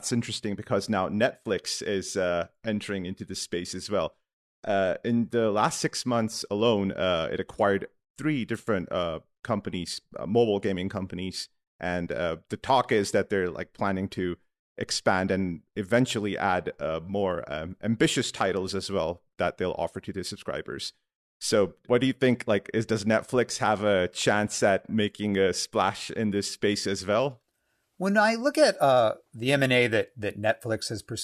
that's interesting because now Netflix is uh, entering into this space as well. Uh, in the last six months alone, uh, it acquired three different companies, mobile gaming companies, and the talk is that they're like planning to expand and eventually add more um, ambitious titles as well that they'll offer to their subscribers. So, what do you think? Like, is does Netflix have a chance at making a splash in this space as well? When I look at uh, the M and A that that Netflix has pursued